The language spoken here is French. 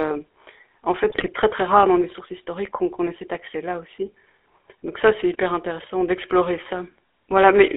en fait, c'est très très rare dans les sources historiques qu'on ait cet accès-là aussi. Donc ça, c'est hyper intéressant d'explorer ça. Voilà, mais